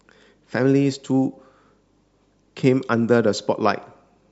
families too came under the spotlight